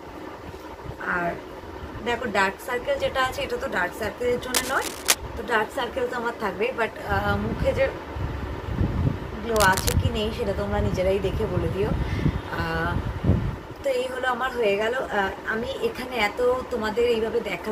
আর দেখো dark circle যেটা আছে এটা তো ডার্ক সার্কেলের জন্য নয় তো ডার্ক সার্কেল তো আমার থাকবে বাট মুখে যে গ্লো আছে কি নেই সেটা তোমরা নিজেরাই দেখে বলে দিও তো এই হলো আমার হয়ে গেল আমি এখানে এত তোমাদের এইভাবে দেখালাম